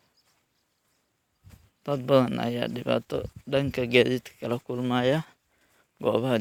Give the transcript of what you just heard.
Dad badan ayaa dhibaato dhanka gaadiidka ah kala kulmaya goobaha